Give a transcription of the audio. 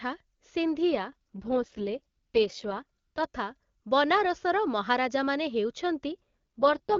ସିନ୍ଧିଆ, ଭୋଁସ୍‌ଲେ, ପେଶୱା ତଥା ବନାରସର ମହାରାଜାମାନେ ହେଉଛନ୍ତି